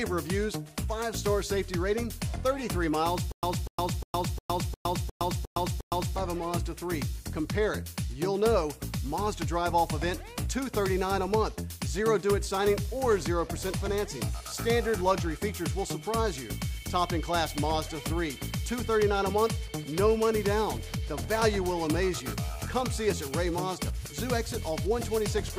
reviews, 5-star safety rating, 33 miles per drive a Mazda 3, compare it. You'll know Mazda Drive Off event, 239 a month, zero do it signing or 0% financing. Standard luxury features will surprise you. Top in class Mazda 3, 239 a month, no money down. The value will amaze you. Come see us at Wray Mazda, Zoo Exit off 126